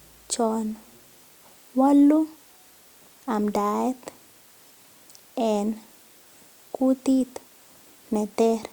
chon bo biik che woluu amdaet en kutit neter,